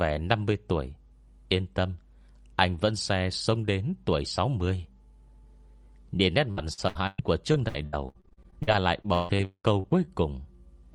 vẻ 50 tuổi Yên tâm Anh vẫn xe sống đến tuổi 60 Nhìn nét mặt sợ hãi của Trương Đại Đầu Nga lại bỏ thêm câu cuối cùng